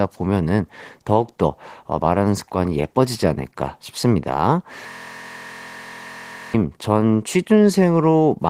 보면은 더욱더 어, 말하는 습관이 예뻐지지 않을까 싶습니다. 전 취준생으로